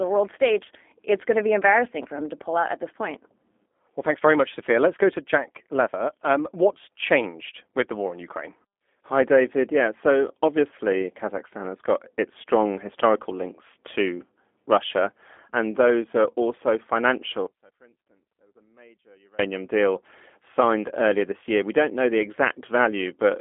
the world stage, it's going to be embarrassing for him to pull out at this point. Well, thanks very much, Sophia. Let's go to Jack Leather. Um, what's changed with the war in Ukraine? Hi, David. Yeah, so obviously Kazakhstan has got its strong historical links to Russia, and those are also financial. So, for instance, there was a major uranium deal signed earlier this year. We don't know the exact value, but